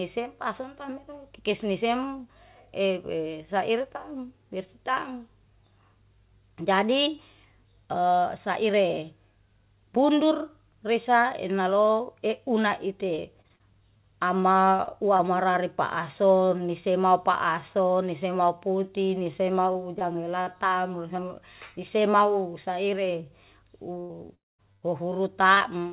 sempa satonsa meroke kikini sem e saire tam wir stam. Jadi e saire pundur resa enalo euna ite ama wamarare paahson nisema paahson nisema puti nisemau jangalatam nisemau saire u hohuru taem.